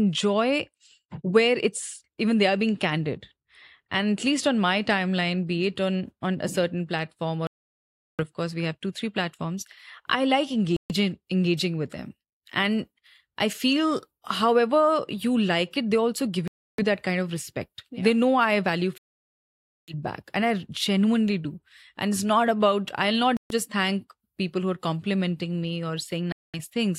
enjoy where it's even they are being candid. And at least on my timeline, be it on on a certain platform or of course we have two, three platforms, I like engaging engaging with them. And I feel however you like it, they also give you that kind of respect. Yeah. They know I value feedback and I genuinely do. And it's not about, I'll not just thank people who are complimenting me or saying nice things,